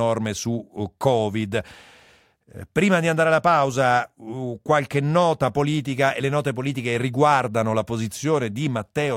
norme su eh, Covid. Eh, prima di andare alla pausa, qualche nota politica e le note politiche riguardano la posizione di Matteo